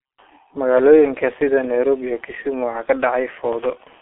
Magaalooyinka sida Nairobi iyo Kisumu waxaa ka dhacay fowdo.